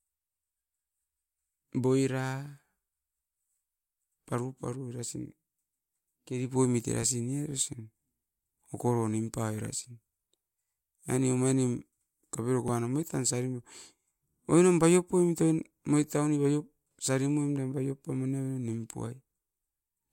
boira paru paru erasin keri poimit erasin okoro nim pawoi erasin aine omainim kaperako ouan moi tan sarim poimit oinom babiop pui mit oin moi tauni sarimuoim dam oin nim puai